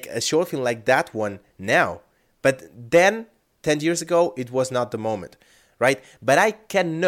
a short film like that one now but then 10 years ago it was not the moment right but i can